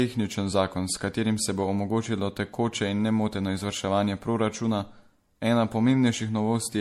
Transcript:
tehničen zakon, s katerim se bo omogočilo tekoče in nemoteno izvrševanje proračuna, ena pomembnejših novosti